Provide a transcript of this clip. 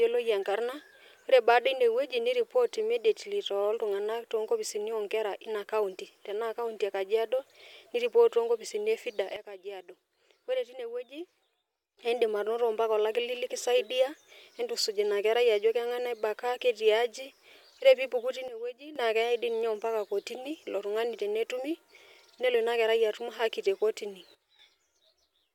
keyioloi enkarna . Ore baada ine wueji , nirereport toltunganak loo nkopisini onkera ina county. Tenaa county e kajiado , nireport too nkopisini e FIDA e kajiado. Ore tine wueji naa indim anoto mpaka olakili likisaidia entusuj ina kerai ajo kengae naibaka , ketiaaji. Ore piipuku tine wueji naa keyay dii ninye ompaka kotini ilo tungani tenetumi , nelo ina kerai atum haki te kotini.